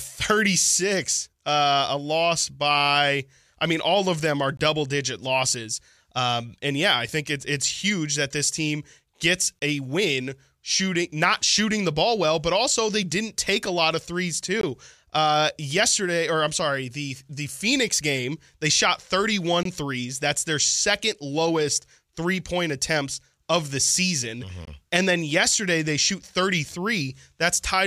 36, uh, a loss by, I mean, all of them are double digit losses. Um, and yeah, I think it's, it's huge that this team gets a win shooting, not shooting the ball well, but also they didn't take a lot of threes too. Uh, yesterday, or I'm sorry, the the Phoenix game, they shot 31 threes. That's their second lowest three point attempts of the season. Mm-hmm. And then yesterday they shoot 33. That's tied